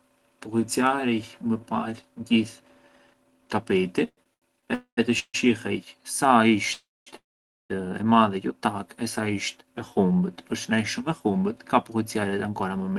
pullicjarej më parë gjith tapiti e të shihej sa isht e madhe qo takë e sa isht e humbët, përçë na isht shumë e humbët ka pullicjaret ancora më